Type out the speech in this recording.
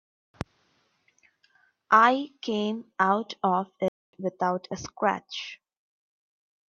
I came out of it without a scratch.